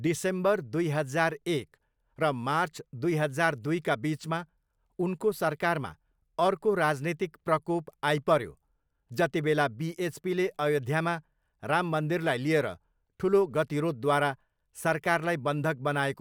December दुई हजार एक र मार्च दुई हजार दुईका बिचमा उनको सरकारमा अर्को राजनीतिक प्रकोप आइपऱ्यो जतिबेला बिएचपीले अयोध्यामा राम मन्दिरलाई लिएर ठुलो गतिरोधद्वारा सरकारलाई बन्धक बनाएको